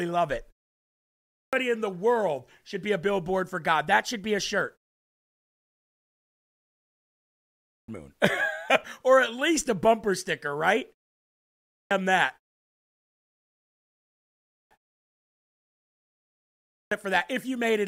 love it. everybody in the world should be a billboard for God. That should be a shirt. Moon. or at least a bumper sticker, right? TM that, credit for that if you made it